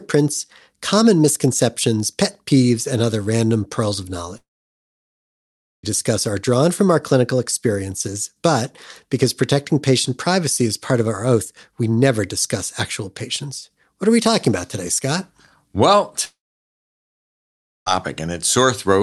fingerprints, common misconceptions, pet peeves, and other random pearls of knowledge. discuss are drawn from our clinical experiences, but because protecting patient privacy is part of our oath, we never discuss actual patients. What are we talking about today, Scott? Well, today topic, and it's sore throat.